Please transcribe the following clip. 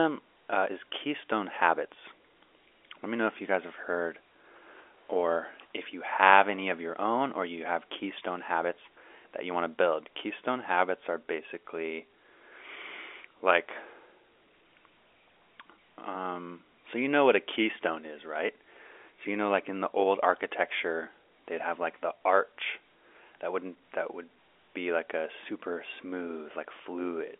them uh, is keystone habits. Let me know if you guys have heard or if you have any of your own or you have keystone habits that you want to build. Keystone habits are basically like, um, so you know what a keystone is, right? So you know, like in the old architecture, they'd have like the arch that wouldn't that would be like a super smooth, like fluid,